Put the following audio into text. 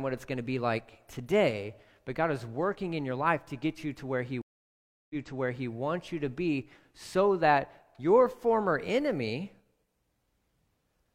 what it's going to be like today. But God is working in your life to get you to where He wants you to be so that your former enemy